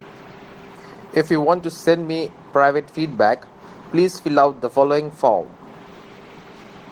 If you want to send me private feedback, please fill out the following form.